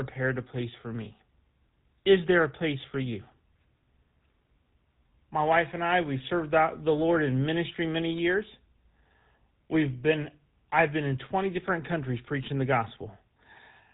prepared a place for me. Is there a place for you? My wife and I, we've served the Lord in ministry many years. We've been I've been in 20 different countries preaching the gospel.